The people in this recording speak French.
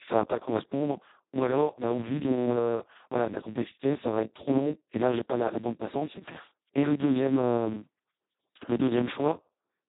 ça va pas correspondre. Ou alors, ben, au vu de, voilà, de la complexité, ça va être trop long. Et là, j'ai pas la, bande passante. Et le deuxième, euh, le deuxième choix,